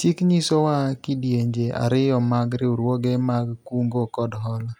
chik nyisowa kidienje ariyo mag riwruoge mag kungo kod hola